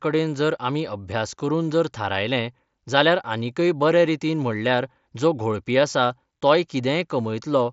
कडेन जर आमी अभ्यास करून जर थारयलें जाल्यार आनीकय बरें रितीन म्हणल्यार जो घोळपी आसा तोय कितेंय कमयतलो